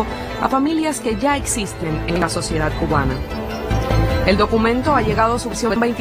a familias que ya existen en la sociedad cubana. El documento ha llegado a su versión